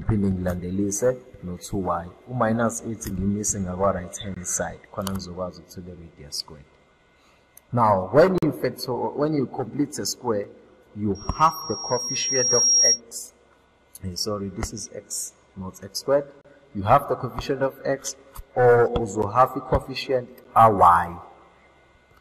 ngiphinde ngilandelise no-2y u-minus 8 ngimise the right hand side khona ngizokwazi ukuthola i-radius squared now when you, factor, when you complete a square you half the coefficient of x sorry this is x not x squared you have the coefficient of x or also a coefficient y